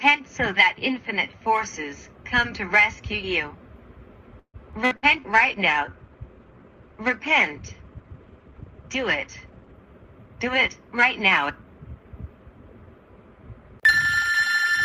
Repent so that infinite forces come to rescue you. Repent right now. Repent. Do it. Do it right now.